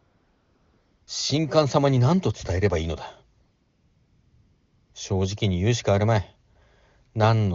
神官様に何と伝えればいいのだ。正直に言うしかあるまい。何の